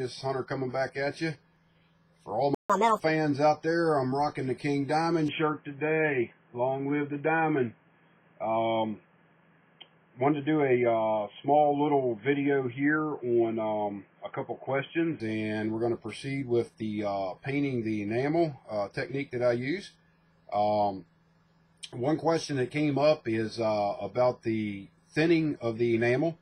This is Hunter coming back at you. For all my metal fans out there, I'm rocking the King Diamond shirt today. Long live the diamond. Um, wanted to do a uh, small little video here on um, a couple questions, and we're going to proceed with the uh, painting the enamel uh, technique that I use. Um, one question that came up is uh, about the thinning of the enamel.